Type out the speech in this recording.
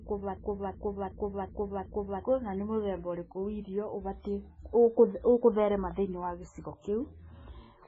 gĩgũbatara ĩrĩkũ na mũthemba ũrĩkũ wa irio ũbatiĩ, ũkũtherema thĩinĩ wa gĩcigo kĩu.